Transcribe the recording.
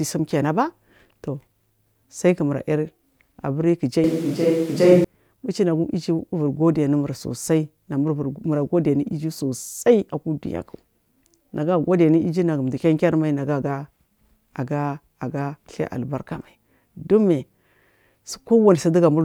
tsisum to sai kumur ayiri aburi kijai kijai mbechi nagum igu ivuri gode anumur sosai mura gode anu iju sosai aku dunyaku nagu agodi anu iju nagu mdu kinkir mal nagu aga aga a athiya albarka mai dunmi kowari su dugu amul